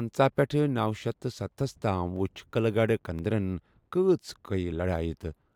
پٔنژٕھ پیٹھٕہ نو شیتھ تہٕ ستھَس تام وُچھِ قلعہ گڑھ کُندرن كٲژٕ کئی لڑائیہ تہٕ